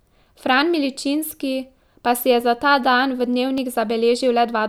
Fran Milčinski pa si je za ta dan v dnevnik zabeležil le dva